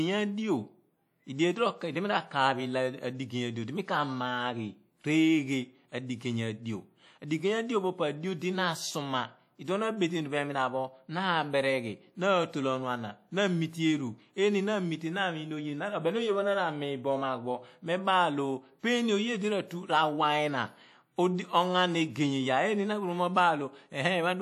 Digey adio, odiedimi rakaaph idi ni ka maaghi ihe adigey adio. A digey a dopho po adio di na a suuma, nabetenubo pah eminapho, na aḇeereghi, na atu ola onuana, na a miete erugh eeni na amiteen bo di na o miin oye, eemi obeeloye pho na amiin bo omaagh pho po eeni oye di ratu ongo ana egeg eeyaar. Iduon na mugh bo mo me baal ooh bin mo